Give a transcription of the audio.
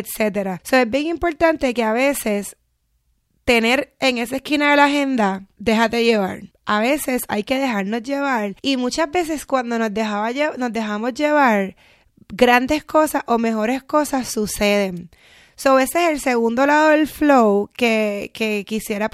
etc. So, es bien importante que a veces tener en esa esquina de la agenda, déjate llevar. A veces hay que dejarnos llevar y muchas veces cuando nos, dejaba, nos dejamos llevar, grandes cosas o mejores cosas suceden. So, ese es el segundo lado del flow que, que quisiera